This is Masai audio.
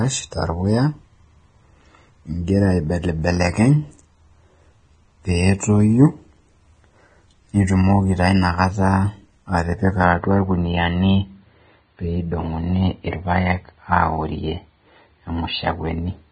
torpuya, igira aibelibelekeny pee etoyu, nitumoki taa ina kata atipika, atua irkuniyiani. nedumuni irpaek aorie imushakwani.